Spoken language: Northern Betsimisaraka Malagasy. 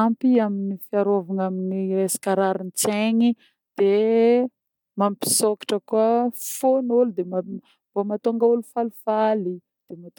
amin'ny fiarôvana amin'ny resaka rarin-tsegny de mampisôkatra koa fon'ôlo de mbô mahatônga ôlo falifaly, de